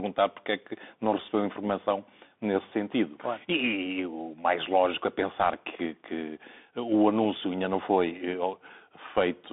perguntar porque é que não recebeu informação nesse sentido. Claro. E, e, o mais lógico é pensar que, que o anúncio ainda não foi eh, feito